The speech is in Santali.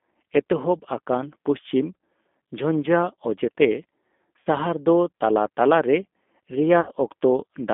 ᱮᱛᱚᱦᱚᱵ ᱟᱠᱟᱱ ᱯᱩᱪᱷᱤᱢ ᱡᱷᱧᱡᱟ ᱚᱡᱮᱛᱮ ᱥᱟᱦᱟᱨᱫᱚ ᱛᱟᱞᱟ ᱛᱟᱞᱟᱨᱮ ᱨᱮᱭᱟᱲᱚᱠᱛᱚ